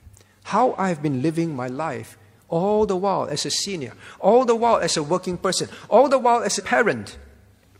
How I've been living my life all the while as a senior, all the while as a working person, all the while as parent,